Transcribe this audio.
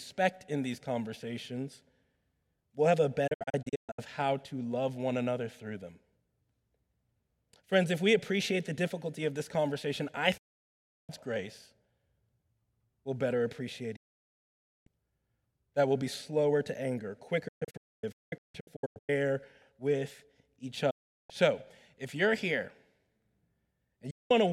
expect in these conversations, we'll have a better idea of how to love one another through them. Friends, if we appreciate the difficulty of this conversation, I grace, we'll better appreciate That will be slower to anger, quicker to forgive, quicker to forbear with each So, if you're here you want to